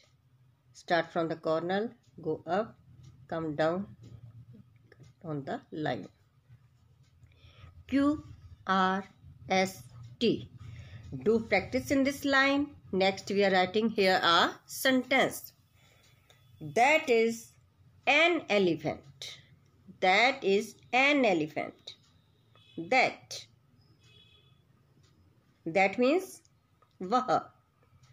start from the corner go up come down on the line. Q R S T. Do practice in this line. Next we are writing here a sentence. That is an elephant. That is an elephant. That. That means वह